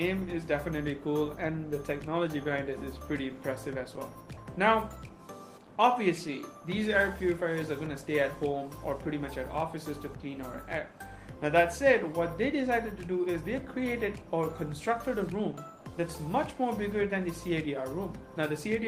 name is definitely cool and the technology behind it is pretty impressive as well. Now Obviously, these air purifiers are going to stay at home or pretty much at offices to clean our air. Now that said, what they decided to do is they created or constructed a room that's much more bigger than the CADR room. Now the CADR